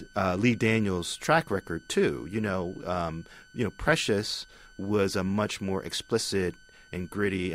uh, Lee Daniels' track record too. You know, um, you know, Precious was a much more explicit and gritty